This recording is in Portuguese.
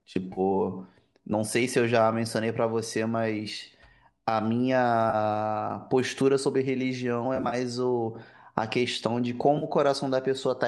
Tipo, não sei se eu já mencionei pra você, mas. A minha postura sobre religião é mais o, a questão de como o coração da pessoa tá